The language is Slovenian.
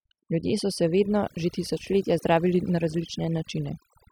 Ljudje so se vedno, že tisočletja, zdravili na različne načine.